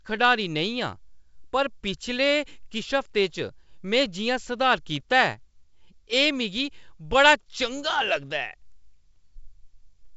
खढारी नेईं आं, पर पिछले किश हफ्तें च में जिʼयां सधार कीता ऐ, एह् मिगी बड़ा चंगा लगदा ऐ।